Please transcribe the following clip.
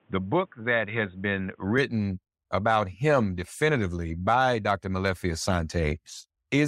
The book that has been written about him definitively by Dr. Molefi Asante is